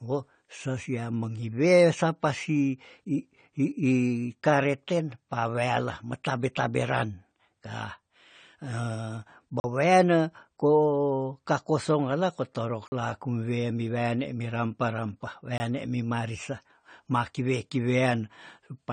woh sesia mengiwe sapa sih ih ih kareten pawealah metabe taberan ah baweane ko kakosong wala kotorok la kumewe miwene mirampa- rampa weane mimarisa makiwe kiwean supaya